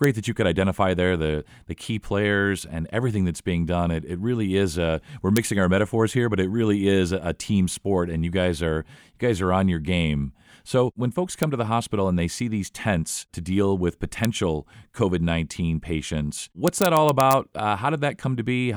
great that you could identify there the, the key players and everything that's being done. It, it really is a, we're mixing our metaphors here, but it really is a team sport. And you guys are, you guys are on your game. So when folks come to the hospital and they see these tents to deal with potential COVID 19 patients, what's that all about? Uh, how did that come to be?